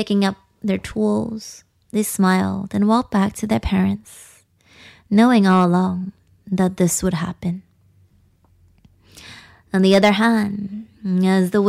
Picking up their tools, they smiled and walked back to their parents knowing all along that this would happen. On the other hand, as the